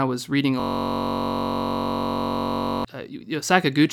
I was reading a uh, you know, Sakaguchi,